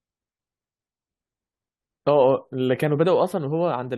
اه اه اللي كانوا بدأوا اصلا وهو عند